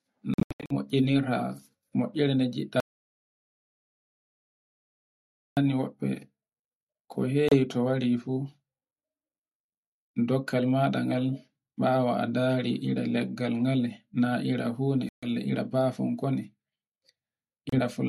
noy mo'iinirta moiire no ngiɗɗa anndi wobbe ko hewi to wari fuu dokkal maɗa ngal bawo a ndar iri leggal ngal, walla ire bafunkale, iri